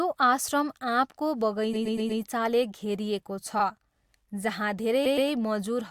आश्रम आँपको बगैँचाले घेरिएको छ, जहाँ धेरै मजुरहरू